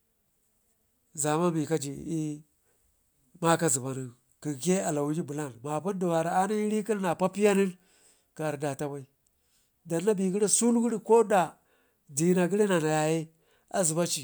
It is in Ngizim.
zaman mi kaji l' maka zibanin kənke a lauyi blan ma pund i wara ani iri kəm na papi ya nen ka yardata bai, dan na begərri sul gəri ko da dena gəri nana yaye azibaci